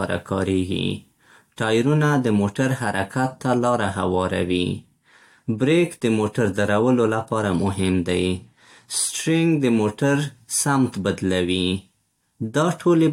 کارېږي. ټايرونه د موټر حرکت ته لاره هواروي. برېک د موټر درولو لپاره مهم دی. سټرېنګ د موټر سمت بدلوي. دا ټولې